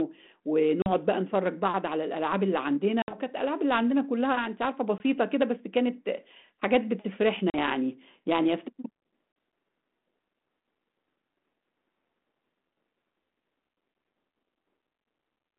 و... ونقعد بقى نفرج بعض على الألعاب اللي عندنا وكانت الألعاب اللي عندنا كلها أنت عارفة بسيطة كده بس كانت حاجات بتفرحنا يعني يعني أفتكر